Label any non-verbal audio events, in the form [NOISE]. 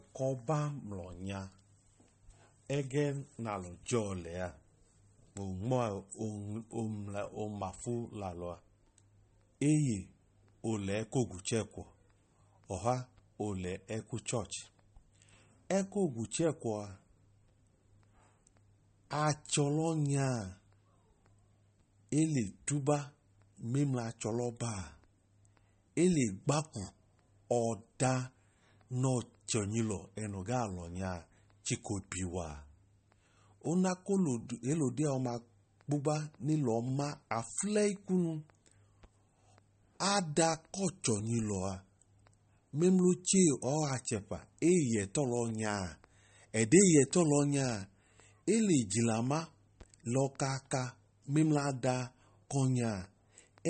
k'ọba ml'ọnya ẹgẹ naalọ jọọ lẹa onma [UNINTELLIGIBLE] oomafu l'alọ a, eye oolẹ ẹk'ogwuchẹẹkwọ ọha oolẹ ẹẹku church. Ẹkoo gwuchẹẹkwọa achọlọnyaa ele tuba mẹml'achọlọbaa, ele gbakwu ọda n'ọchọnyilọnoo gaa l'ọnyaa chiko biwaa. Una ko lod elodee ọma kpoba ne lọọ ma afulẹyi kunu ada k'ọchọnyilọa mẹml'ochei or achẹpa eyiyẹ tọọlọnyaa ẹdei yẹ t'ọọlọnyaa ele jila ma l'ọka ka mẹml'ada k'ọnyaa